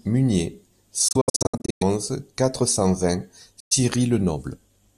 Mugnier, soixante et onze, quatre cent vingt, Ciry-le-Noble